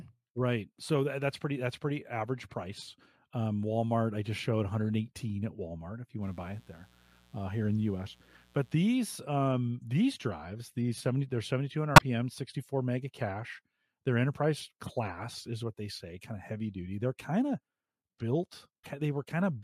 Right. So th- that's pretty that's pretty average price. Um, Walmart, I just showed 118 at Walmart if you want to buy it there. Uh, here in the U.S. But these um, these drives, these seventy, they're seventy-two on RPM, sixty-four mega cache. They're enterprise class, is what they say, kind of heavy duty. They're kind of built. they were kind of